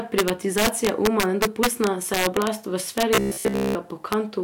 privatizacija uma nedopustna, saj je oblast v sferi zasebnega po Kantu,